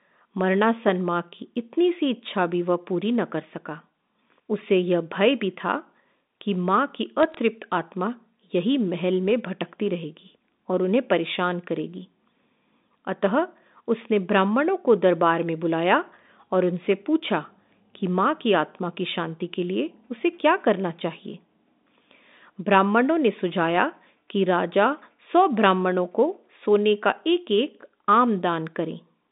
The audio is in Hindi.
मरणासन माँ की इतनी सी इच्छा भी वह पूरी न कर सका उसे यह भय भी था कि माँ की अतृप्त आत्मा यही महल में भटकती रहेगी और उन्हें परेशान करेगी अतः उसने ब्राह्मणों को दरबार में बुलाया और उनसे पूछा कि माँ की आत्मा की शांति के लिए उसे क्या करना चाहिए ब्राह्मणों ने सुझाया कि राजा सौ ब्राह्मणों को सोने का एक एक आम दान करें